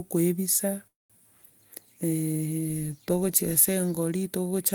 okoebisa, togochiesa engori,